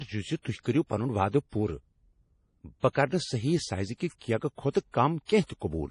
چھ ز تہۍ کٔرِو پنن وعدٕ پوٗرٕ۔ بہٕ کرٕ نہٕ صحیح سائزٕ کِہ کیکہٕ کھوتہٕ کم کینٛہہ تِہ قبول۔